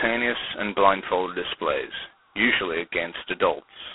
simultaneous and blindfold displays, usually against adults.